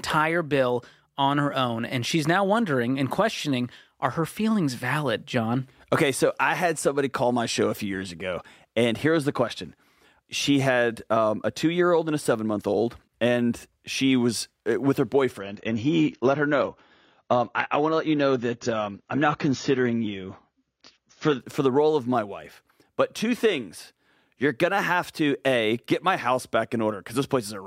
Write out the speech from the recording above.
entire bill on her own. And she's now wondering and questioning are her feelings valid, John? Okay, so I had somebody call my show a few years ago. And here's the question She had um, a two year old and a seven month old, and she was uh, with her boyfriend, and he let her know. Um, I, I want to let you know that um, I'm now considering you for for the role of my wife. But two things you're gonna have to a get my house back in order because this place is a